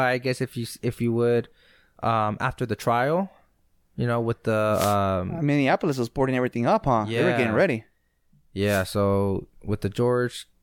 i guess if you if you would um after the trial you know with the um minneapolis was boarding everything up huh yeah. they were getting ready yeah so with the george